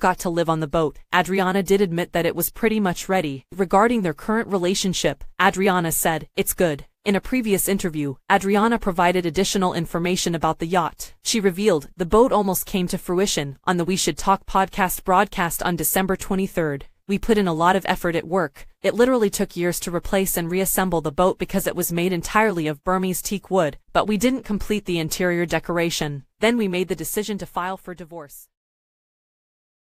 got to live on the boat, Adriana did admit that it was pretty much ready. Regarding their current relationship, Adriana said, It's good. In a previous interview, Adriana provided additional information about the yacht. She revealed, the boat almost came to fruition on the We Should Talk podcast broadcast on December 23rd. We put in a lot of effort at work. It literally took years to replace and reassemble the boat because it was made entirely of Burmese teak wood, but we didn't complete the interior decoration. Then we made the decision to file for divorce.